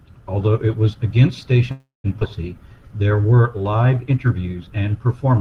Although it was against station policy, there were live interviews and